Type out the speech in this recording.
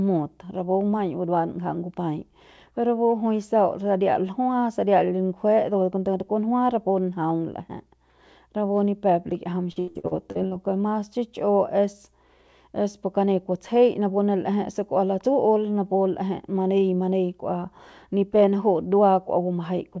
mut rapu maiñ ngja buruan ngupai pero rapu jui sau saria ljua saria li ngjue rapu kunjua rapu ngjaung l'eje rapu ni pep likiajam xich'ut de lo ke mas chich'u es es pu kani kutsjei napu ne l'ejei se kua latsu'u napu l'ejei mani mani kua ni pe naju'u dua kua bumajai